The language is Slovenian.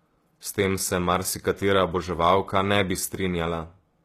S tem se marsikatera oboževalka ne bi strinjala.